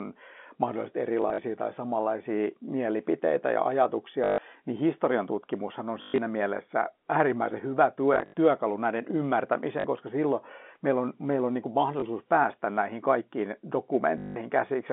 on mahdollisesti erilaisia tai samanlaisia mielipiteitä ja ajatuksia, niin historian tutkimushan on siinä mielessä äärimmäisen hyvä työkalu näiden ymmärtämiseen, koska silloin meillä on, meillä on niin mahdollisuus päästä näihin kaikkiin dokumentteihin käsiksi,